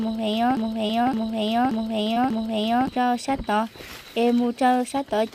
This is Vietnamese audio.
một ngày á cho sát đó em muốn cho sát đó